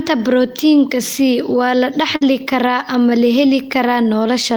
borotiinka C waa la dhaxli karaa ama la heli karaa nolosha